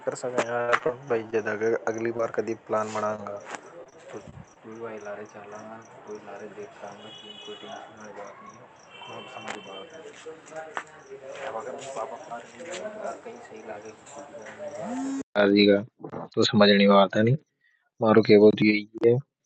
कर सकते हैं अगली बार कभी प्लान बनाएंगा